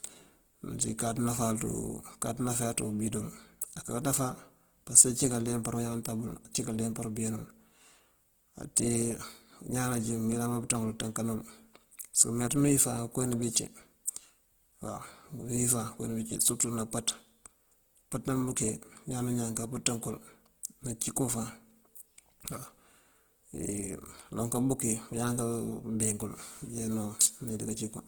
namënţi káţ náfá ţí umundu wí ţí umbidol. Aká náfá pasëk ací kaleempar bañaan untab wul, ací kaleempar beenul. Ñaan nanjín mëyëlan bá pënţënkël ţënkanël mënţ unú fáan koowína bí cí surëtú nampaţ. Nampaţ nambúke ñaan o ñaan aká pënţënkël nancí koo fáan. Naloŋ kambúke bañaan kambekël bëjáno neţa kancí koo